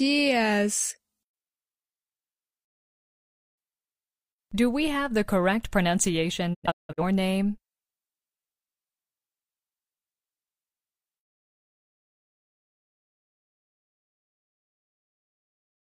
Matias Do we have the correct pronunciation of your name?